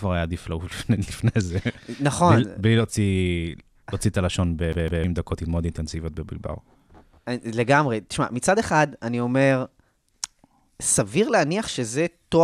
כבר היה עדיף לעוף לפני, לפני זה. נכון. בלי, להוציא, להוציא את הלשון ב-90 דקות ללמוד אינטנסיביות בבלבר. אה, לגמרי. תשמע, מצד אחד, אני אומר, סביר להניח שזה תואר,